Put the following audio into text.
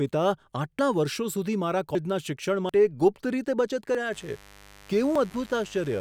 પિતા આટલા વર્ષો સુધી મારા કોલેજના શિક્ષણ માટે ગુપ્ત રીતે બચત રહ્યા છે. કેવું અદ્ભુત આશ્ચર્ય!